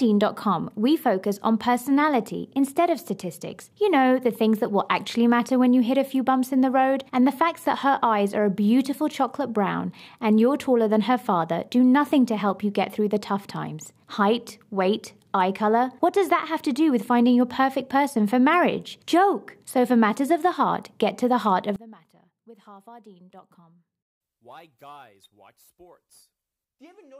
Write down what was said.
halfourdeen.com, we focus on personality instead of statistics. You know, the things that will actually matter when you hit a few bumps in the road, and the facts that her eyes are a beautiful chocolate brown and you're taller than her father do nothing to help you get through the tough times. Height, weight, eye color? What does that have to do with finding your perfect person for marriage? Joke! So, for matters of the heart, get to the heart of the matter with halfourdeen.com. Why guys watch sports. Do you ever notice